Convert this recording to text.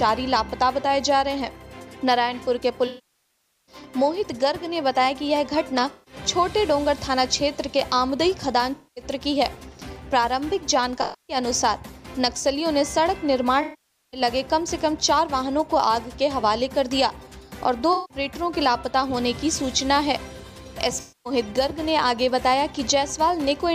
लापता बताए जा रहे हैं नारायणपुर के पुलिस मोहित गर्ग ने बताया कि यह घटना छोटे डोंगर थाना क्षेत्र के आमदई खदान क्षेत्र की है प्रारंभिक जानकारी अनुसार नक्सलियों ने सड़क निर्माण लगे कम से कम चार वाहनों को आग के हवाले कर दिया और दो ऑपरेटरों के लापता होने की सूचना है एसपी मोहित गर्ग ने आगे बताया कि जायसवाल नेको